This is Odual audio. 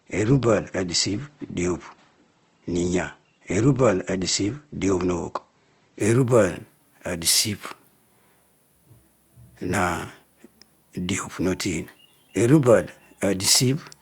erubal nadisibh ndiabh uya erubal nadisibh diabh nya erubal nadisibh diabh agh erubal nadisibh diabh uodi erubal nadisibh